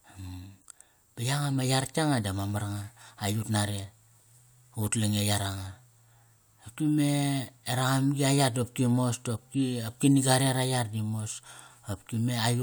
Ba yanga ma yar yanga dama mar nga. Aiyut nare, ut lange yaranga. Opki me, e rangamg i a yar dopki mos, dopki, opki nagare ara yar di mos opki me aiyut